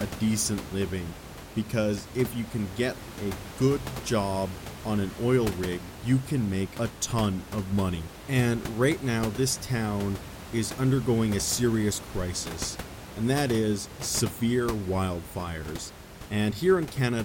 a decent living. Because if you can get a good job on an oil rig, you can make a ton of money. And right now, this town is undergoing a serious crisis, and that is severe wildfires. And here in Canada,